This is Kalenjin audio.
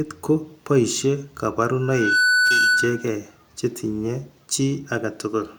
ko boishe kabarunoik che ichegee che tinye chi age tugul.